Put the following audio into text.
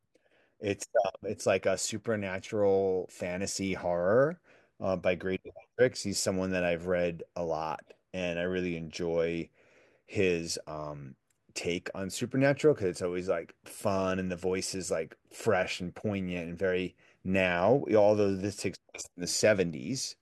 It's um, it's like a supernatural fantasy horror uh, by Great Hendricks. He's someone that I've read a lot, and I really enjoy his um, take on supernatural because it's always like fun and the voice is like fresh and poignant and very now. Although this takes place in the 70s,